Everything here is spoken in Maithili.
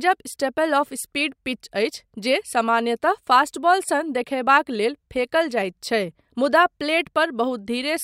स्टेपल ऑफ स्पीड पिच अछि जे सामान्यतः फास्टबॉल सन देखयबाक लेल फेंकल जाइत छै मुदा प्लेट पर बहुत धीरेसँ